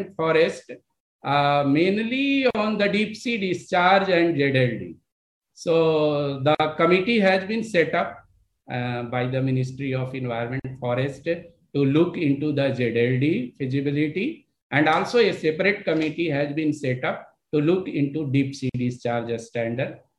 Forest, uh, mainly on the deep sea discharge and ZLD. So the committee has been set up uh, by the Ministry of Environment Forest to look into the ZLD feasibility and also a separate committee has been set up to look into deep sea discharge standard.